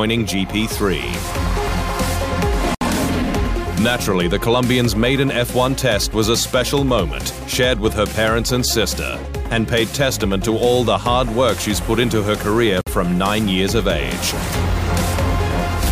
joining GP3. Naturally, the Colombian's maiden F1 test was a special moment, shared with her parents and sister, and paid testament to all the hard work she's put into her career from nine years of age.